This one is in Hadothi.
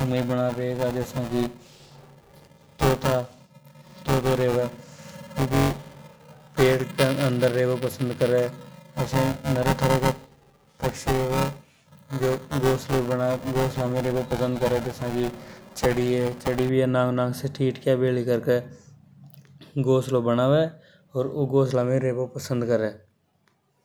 तोतों ऊ भी पेड़ के अंदर रेबो पसंद करे असा ई नरा तरह का पक्षी रेवे। चढ़ी भी अनंग उनंग से ठिठकिया भेलीं करके घोंसलों बनावे, ओर ऊ घोंसला में रेबो पसंद करे।